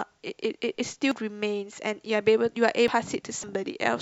it it it it still remains and you are be able you are able pass it to somebody else